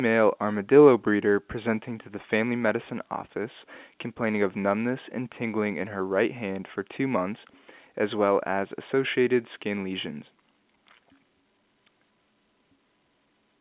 female armadillo breeder presenting to the family medicine office, complaining of numbness and tingling in her right hand for two months, as well as associated skin lesions.